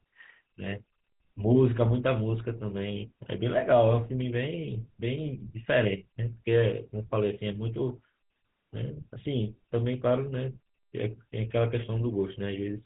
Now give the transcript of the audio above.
né? Música, muita música também. É bem legal, é um filme bem, bem diferente, né? Porque, como eu falei assim, é muito, né? Assim, também, claro, né? Tem, tem aquela questão do gosto, né? Às vezes,